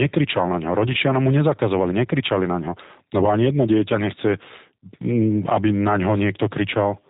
nekričal na ňo, rodičia mu nezakazovali, nekričali na ňo. Lebo ani jedno dieťa nechce, mm, aby na ňo niekto kričal